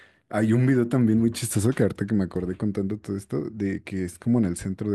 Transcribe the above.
Hay un video también muy chistoso que ahorita que me acordé contando todo esto, de que es como en el centro de